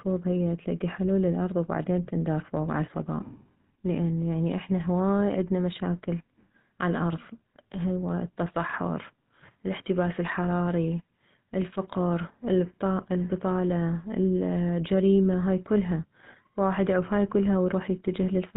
هي تلكي حلول للارض وبعدين تندار فوك للفضاء لان يعني احنا هواي عدنا مشاكل عالارض هو التصحر الاحتباس الحراري الفقر البطالة الجريمة هاي كلها واحد يعوف هاي كلها ويروح يتجه للفضاء